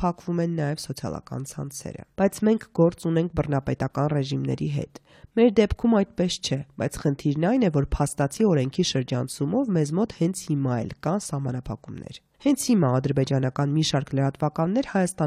փակվում են նաեւ սոցիալական ցանցերը։ Բայց մենք գործ ունենք բռնապետական ռեժիմների հետ։ Մեր դեպքում այդպես չէ, բայց խնդիրն այն է, որ փաստացի օրենքի շրջանցումով մեզ մոտ հենց հիմա էլ կան սահմանափակումներ։ Հենց հիմա ադրբեջանական մի շարք լրատվականներ Հայաստանում